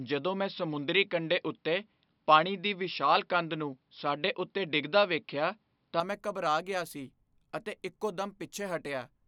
ਜਦੋਂ ਮੈਂ ਸਮੁੰਦਰੀ ਕੰਢੇ ਉੱਤੇ ਪਾਣੀ ਦੀ ਵਿਸ਼ਾਲ ਕੰਧ ਨੂੰ ਸਾਡੇ ਉੱਤੇ ਡਿੱਗਦਾ ਵੇਖਿਆ ਤਾਂ ਮੈਂ ਘਬਰਾ ਗਿਆ ਸੀ ਅਤੇ ਇੱਕੋ ਦਮ ਪਿੱਛੇ ਹਟਿਆ